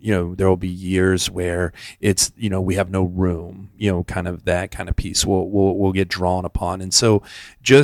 you know there will be years where it's you know we have no room you know kind of that kind of piece will will will get drawn upon and so just